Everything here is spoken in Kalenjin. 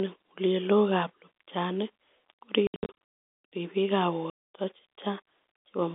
ngulyelokab lupchanik koriru ribikab borto chechang' chebo